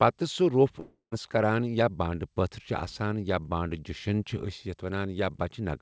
پَتہٕ سُہ روٚف ڈانس کَران یا بانڈٕ پٲتھٕر چھِ آسان یا بانڈٕ جَشن چھِ أسۍ یتھ وَنان یا بچَہ نغمہٕ